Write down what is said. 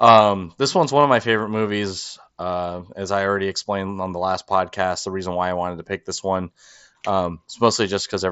um, this one's one of my favorite movies. Uh, as I already explained on the last podcast, the reason why I wanted to pick this one, um, it's mostly just because